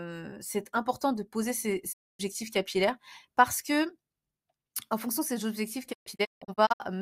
c'est important de poser ses, objectifs capillaires Parce que, en fonction de ces objectifs capillaires, on va